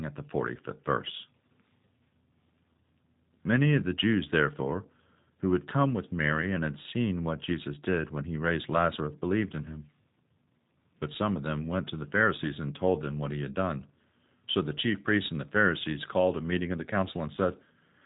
at the 45th verse. Many of the Jews, therefore, who had come with Mary and had seen what Jesus did when he raised Lazarus believed in him. But some of them went to the Pharisees and told them what he had done. So the chief priests and the Pharisees called a meeting of the council and said,